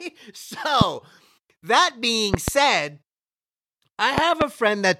So, that being said, I have a friend that